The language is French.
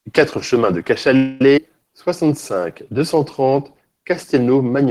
quatre chemin de Cachalet, soixante-cinq, deux cent trente, Castelnau-Magnoac